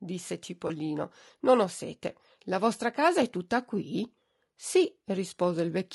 disse Cipollino. Non ho sete. La vostra casa è tutta qui? Sì, rispose il